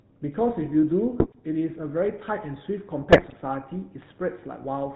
because if you do it is a very tight and swift compact society it's spreads like wild